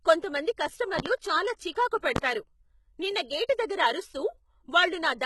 కొంతమంది కస్టమర్లు చాలా చికాకు పెడతారు. నిన్న గేటు దగ్గర అరుస్తూ, వాళ్ళు నా